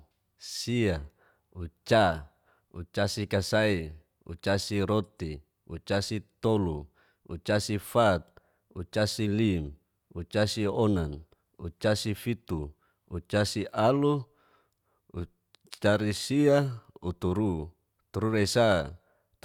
sia, uca, ucasikasai, ucasiroti, ucasitolu, ucasifat, casilim, ucasionan, ucasifitu, ucasialu, ucarisia, uturu, uturusresai,